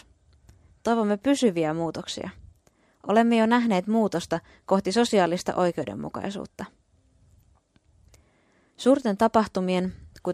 Toivomme pysyviä muutoksia olemme jo nähneet muutosta kohti sosiaalista oikeudenmukaisuutta. Suurten tapahtumien,